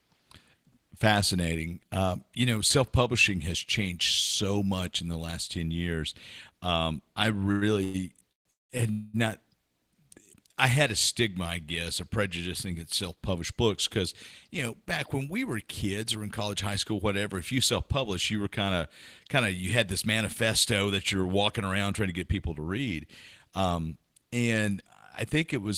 Fascinating. Uh, you know, self publishing has changed so much in the last ten years. Um, I really had not I had a stigma, I guess, a prejudice against self-published books because, you know, back when we were kids or in college, high school, whatever, if you self-published, you were kind of, kind of, you had this manifesto that you're walking around trying to get people to read, um, and I think it was